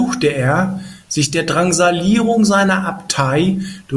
er, sich der Drangsalierung seiner Abtei